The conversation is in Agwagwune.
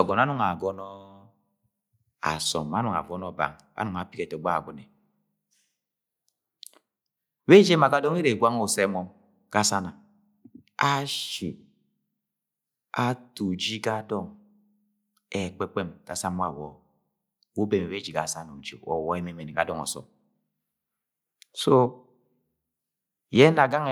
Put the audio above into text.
usọgọn anọng agọnọ asọm be anọng avọnọ bang be anọng apigi ẹtọgbọ. Agwagune, beji ema ga dọng erre gwang mu ussẹ mọm ga sama, ashi uji ga dọng ẹrẹ ekpekpem dasam wawo uwu ubeme bejiji ga sana uji or uwa ẹmẹmẹnẹ ga dọng ọsọm so yẹna gangẹ